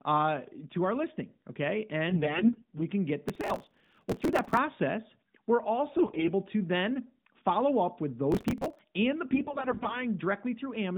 uh, to our listing, okay, and then we can get the sales. Well, through that process, we're also able to then Follow up with those people and the people that are buying directly through